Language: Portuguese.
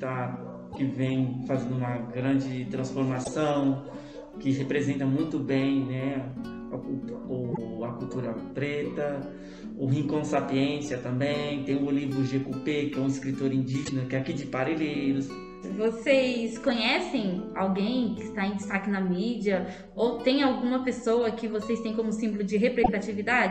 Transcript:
tá que vem fazendo uma grande transformação, que representa muito bem, né? o, a cultura preta, o Rincon Sapiência também, tem o Olivo G. que é um escritor indígena, que é aqui de Parelheiros. Vocês conhecem alguém que está em destaque na mídia? Ou tem alguma pessoa que vocês têm como símbolo de representatividade?